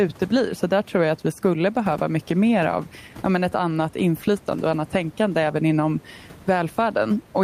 uteblir. Så där tror jag att vi skulle behöva mycket mer av men, ett annat inflytande och annat tänkande även inom välfärden. Och